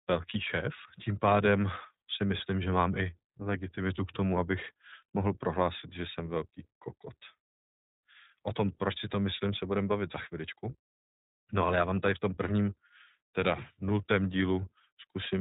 velký šéf. Tím pádem si myslím, že mám i legitimitu k tomu, abych mohl prohlásit, že jsem velký kokot. O tom, proč si to myslím, se budeme bavit za chviličku. No ale já vám tady v tom prvním, teda nultém dílu zkusím